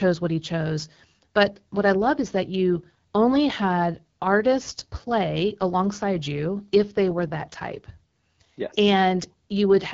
chose what he chose but what i love is that you only had artist play alongside you if they were that type. Yes. And you would